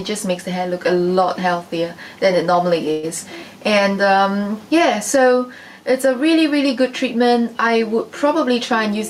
just makes the hair look a lot healthier than it normally is and um, yeah so it's a really really good treatment I would probably try and use